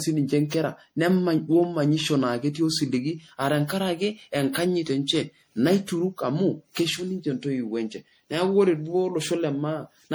siininche nkera nemany duo manyisho naa ketii osiligi aa tenkarake enkanyit naituruk amu keisho ninche ntoiwuo enche. Neeku kore duo olosho lemaa